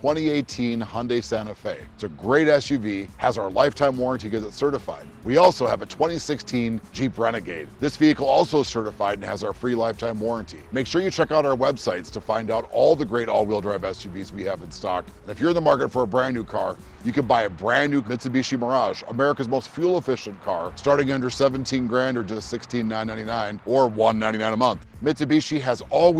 2018 Hyundai Santa Fe. It's a great SUV, has our lifetime warranty because it's certified. We also have a 2016 Jeep Renegade. This vehicle also is certified and has our free lifetime warranty. Make sure you check out our websites to find out all the great all-wheel drive SUVs we have in stock. And if you're in the market for a brand new car, you can buy a brand new Mitsubishi Mirage, America's most most fuel efficient car, starting under 17 grand or just 16,999 or 199 a month. Mitsubishi has all-wheel